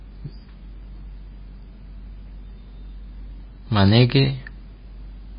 manege